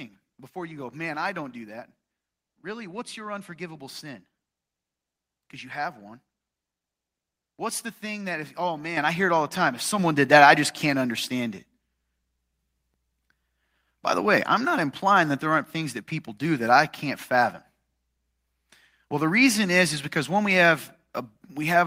before you go, man, I don't do that. Really, what's your unforgivable sin? Because you have one. What's the thing that, if, oh man, I hear it all the time. If someone did that, I just can't understand it. By the way, I'm not implying that there aren't things that people do that I can't fathom. Well, the reason is, is because when we have a, we have